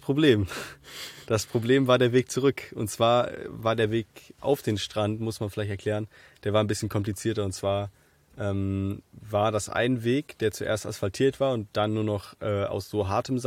Problem. Das Problem war der Weg zurück. Und zwar äh, war der Weg auf den Strand, muss man vielleicht erklären, der war ein bisschen komplizierter. Und zwar ähm, war das ein Weg, der zuerst asphaltiert war und dann nur noch äh, aus so hartem